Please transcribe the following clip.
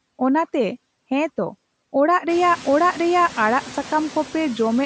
ᱚᱱᱟᱛᱮ ᱦᱮᱸᱛᱚ ᱚᱲᱟᱜ ᱨᱮᱭᱟᱜ ᱟᱲᱟᱜ ᱥᱟᱠᱟᱢ ᱠᱚᱯᱮ ᱡᱚᱢᱮᱫ